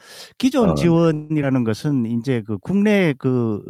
기존 어. 지원이라는 것은 이제 그 국내 그